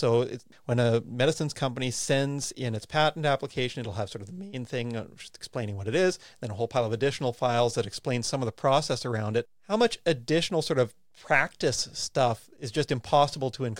So when a medicines company sends in its patent application, it'll have sort of the main thing uh, explaining what it is, then a whole pile of additional files that explain some of the process around it. How much additional sort of practice stuff is just impossible to